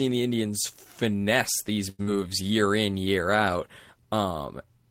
seen the Indians finesse these moves year in year out. Um,